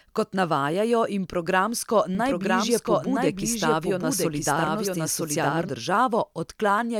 Kot navajajo, jim programsko najbližje pobude, ki stavijo na solidarnost in socialno državo, odklanjajo